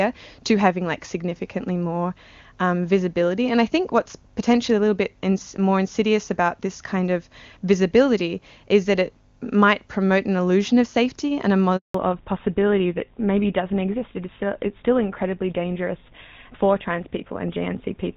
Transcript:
to having like significantly more. Um, visibility. And I think what's potentially a little bit ins- more insidious about this kind of visibility is that it might promote an illusion of safety and a model of possibility that maybe doesn't exist. It is still, it's still incredibly dangerous for trans people and GNC people